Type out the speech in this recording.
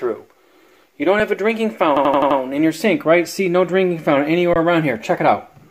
You don't have a drinking fountain in your sink, right? See, no drinking fountain anywhere around here. Check it out.